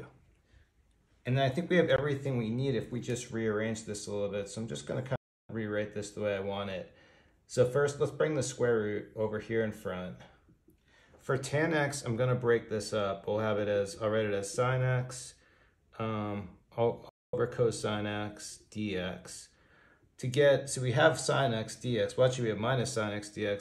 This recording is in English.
And then I think we have everything we need if we just rearrange this a little bit. So I'm just going to kind rewrite this the way I want it. So first, let's bring the square root over here in front. For tan x, I'm going to break this up. We'll have it as, I'll write it as sine x, um, all, over cosine x dx. To get, so we have sine x dx. Well, actually, we have minus sine x dx.